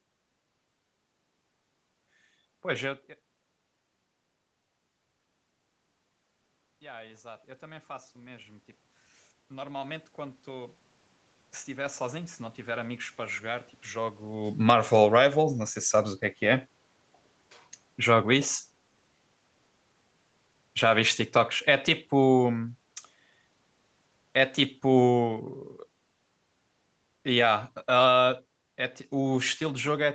Pois, eu, Yeah, exato. Eu também faço o mesmo. Tipo, normalmente quando tô- se estiver sozinho, se não tiver amigos para jogar, tipo, jogo Marvel Rivals, não sei se sabes o que é que é. Jogo isso. Já viste TikToks? É tipo, é tipo, yeah, ah, é ti- o estilo de jogo é tipo,